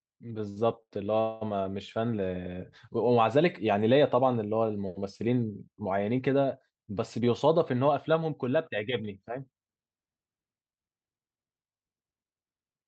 بالظبط اللي هو ما مش فان ل... ومع ذلك يعني ليا طبعا اللي هو الممثلين معينين كده بس بيصادف ان هو افلامهم كلها بتعجبني فاهم